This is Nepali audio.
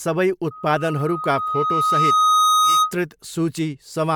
सबै उत्पादनहरूका फोटोसहित विस्तृत सूची